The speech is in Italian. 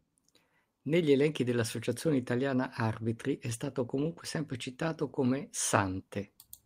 Negli elenchi dell'Associazione Italiana Arbitri è stato comunque sempre citato come "Sante".